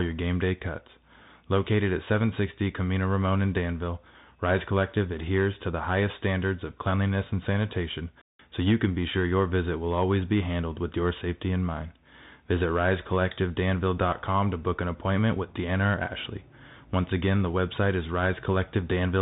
your game day cuts. Located at 760 Camino Ramon in Danville, Rise Collective adheres to the highest standards of cleanliness and sanitation so you can be sure your visit will always be handled with your safety in mind. Visit risecollectivedanville.com to book an appointment with Deanna or Ashley. Once again, the website is risecollectivedanville.com.